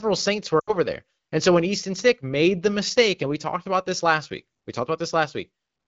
Saints were over there. And so when Easton Stick made the mistake, and we talked about this last week, we talked about this last week.